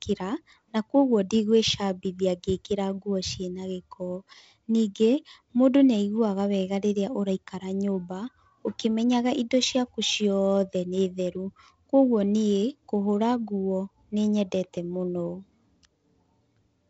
na koguo ndigwĩcambia gĩkĩra nguo ciĩ na gĩko. Ningĩ, mũndũ nĩ aiguaga wega rĩrĩa ũraikara nyũmba ũkĩmenyaga indo ciaku ciothe nĩ theru, koguo niĩ kũhũra nguo nĩ nyendete mũno.